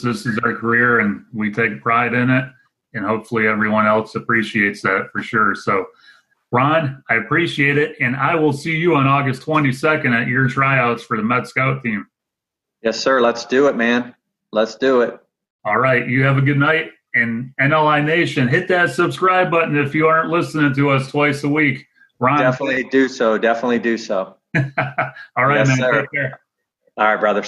This is our career, and we take pride in it and hopefully everyone else appreciates that for sure. So, Ron, I appreciate it, and I will see you on August 22nd at your tryouts for the Med Scout team. Yes, sir. Let's do it, man. Let's do it. All right. You have a good night. And NLI Nation, hit that subscribe button if you aren't listening to us twice a week. Ron, definitely do so. Definitely do so. All right, yes, man. Sir. All right, brother.